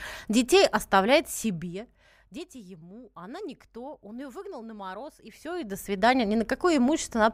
Детей оставляет себе, дети ему, она никто, он ее выгнал на мороз, и все, и до свидания. Ни на какое имущество она